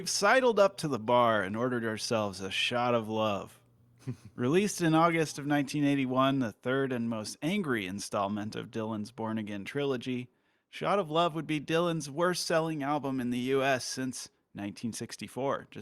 sidled up to the bar and ordered ourselves a shot of love. Released in August of 1981, the third and most angry installment of Dylan's Born Again trilogy, Shot of Love would be Dylan's worst selling album in the US since 1964, just